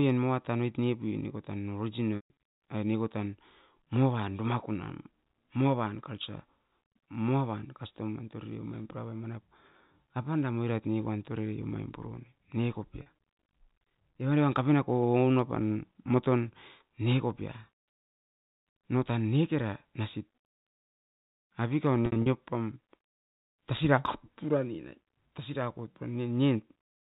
moava tan, oit nepue neko tan moa van numakon, moavan culture, moavan kastom, an torero, apan eram torero omait mo puronem. Neko tan. No tan nekera nasitoi omain tan neko pia torerep pian. Kekera nasit